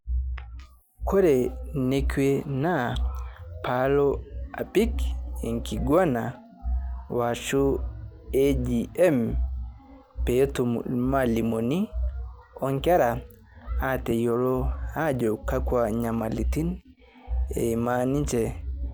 Kore nekwe naa paalo apik nkiguana ashu agm petum lmalimoni onkera ateyelo ajo kakwa nyamalitin eimaa ninche